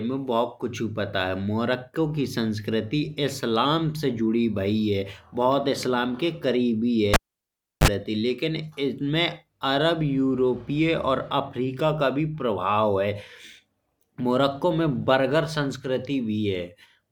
में बहुत कुछ पता है। मोरक्को की संस्कृति इस्लाम से जुड़ी हुई है बहुत इस्लाम के क़रीबी है संस्कृति लेकिन इनमें अरब, यूरोपीय और अफ़्रीकी का भी प्रभाव है। मोरक्को में बरबर संस्कृति भी है